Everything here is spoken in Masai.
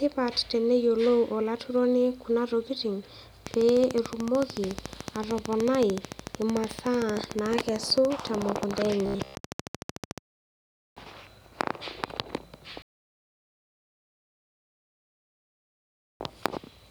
enetipat teneyiolou olaturoni kuna tokiting' pee etumoki atoponai imasaa nakesu temukunta enye.